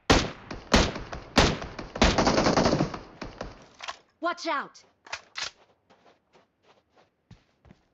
watch out!